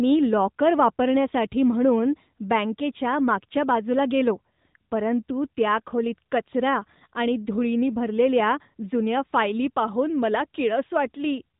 मी locker वापरण्यासाठी म्हणून बँकेच्या मागच्या बाजूला गेलो, परंतु त्या खोलीत कचरा आणि धुळीनी भरलेल्या जुन्या फायली पाहून मला किळस वाटली.